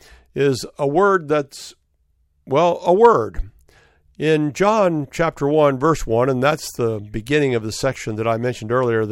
is a word that's, well, a word. In John chapter 1, verse 1, and that's the beginning of the section that I mentioned earlier that